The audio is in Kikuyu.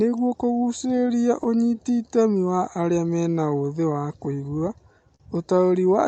Nĩguo kũgucĩruria ũnyiti itemi wa arĩa mena ũthĩ wa kũigua, ũtaũri wa